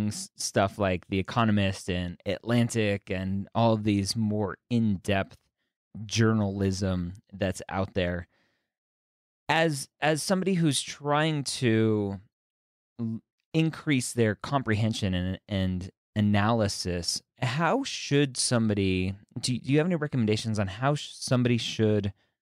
stuff like The Economist and Atlantic and all these more in-depth journalism that's out there. As as somebody who's trying to increase their comprehension and, and analysis, how should somebody do, do you have any recommendations on how somebody should